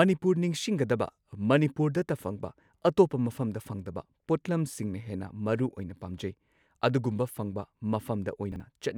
ꯃꯅꯤꯄꯨꯔ ꯅꯤꯡꯁꯤꯡꯒꯗꯕ ꯃꯅꯤꯄꯨꯔꯗꯇ ꯐꯪꯕ ꯑꯇꯣꯞꯄ ꯃꯐꯝꯗ ꯐꯪꯗꯕ ꯄꯣꯠꯂꯝꯁꯤꯡꯅ ꯍꯦꯟꯅ ꯃꯔꯨꯑꯣꯏꯅ ꯄꯥꯝꯖꯩ ꯑꯗꯨꯒꯨꯝꯕ ꯐꯪꯕ ꯃꯐꯝꯗ ꯑꯣꯏꯅ